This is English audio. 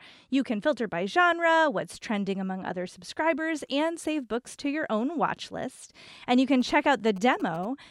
You can filter by genre, what's trending among other subscribers, and save books to your own watch list. And you can check out the demo